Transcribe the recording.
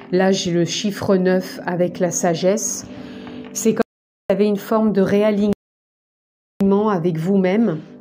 là j'ai le chiffre 9 avec la sagesse. C'est comme avait une forme de réalignement avec vous-même,